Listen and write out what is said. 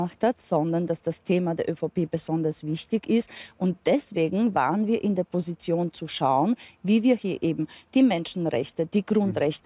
gemacht hat, sondern dass das Thema der ÖVP besonders wichtig ist. Und deswegen waren wir in der Position zu schauen, wie wir hier eben die Menschenrechte, die mhm. Grundrechte